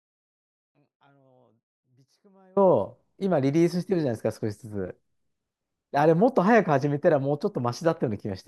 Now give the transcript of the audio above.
を今リリースしてるじゃないですか、少しずつ。あれもっと早く始めたらもうちょっとマシだったような気がして